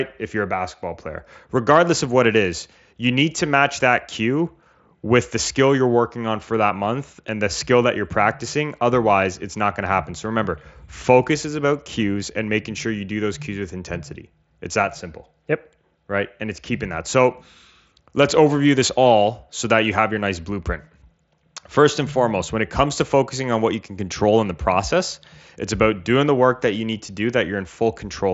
If you're a basketball player, regardless of what it is, you need to match that cue with the skill you're working on for that month and the skill that you're practicing. Otherwise, it's not going to happen. So remember, focus is about cues and making sure you do those cues with intensity. It's that simple. Yep. Right. And it's keeping that. So let's overview this all so that you have your nice blueprint. First and foremost, when it comes to focusing on what you can control in the process, it's about doing the work that you need to do that you're in full control